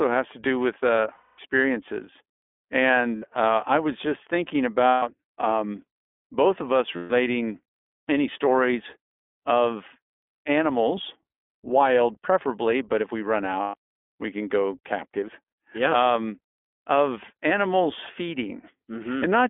has to do with uh, experiences. And uh, I was just thinking about um, both of us relating any stories of animals, wild preferably, but if we run out, we can go captive. Yeah. Um, of animals feeding. Mm-hmm. And not